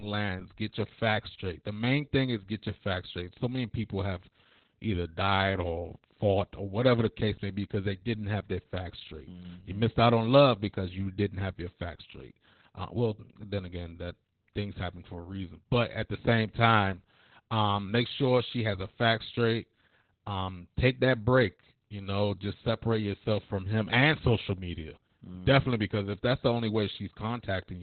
lands. Get your facts straight. The main thing is get your facts straight. So many people have either died or fought or whatever the case may be because they didn't have their facts straight. Mm-hmm. You missed out on love because you didn't have your facts straight. Uh, well, then again, that things happen for a reason. But at the same time, um, make sure she has a facts straight. Um, take that break. You know, just separate yourself from him and social media. Mm. Definitely because if that's the only way she's contacting